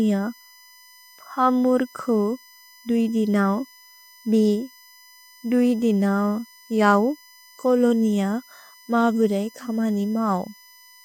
फमुर् खु दुइदिनौ बि दुइदिनौ इऔ कोलोनिअ मबुरे खमनि मौ।